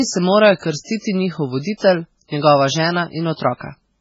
se morajo krstiti njihov voditelj, njegova žena in otroka.